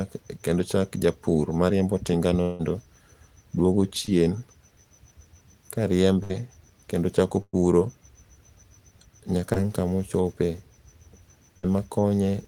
kendo chak japur mariembo tinga'noeko duogo chien kariembe kendo chako puro nyaka kama ang kama ochopie emakonye